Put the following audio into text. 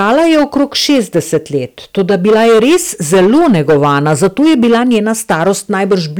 Kazala je okrog šestdeset let, toda bila je res zelo negovana, zato je bila njena starost najbrž